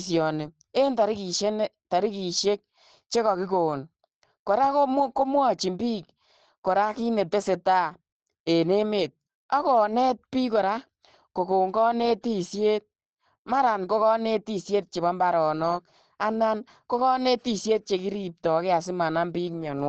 boisioni en tarigisiek che kagigon. Kora komwachin biik kora kit netesetai en emet ak konet biik kora kogon konetisyet. Mara ko konetsyet chepo mbaronok anan ko konetisyet chegiriptoge asimanam biik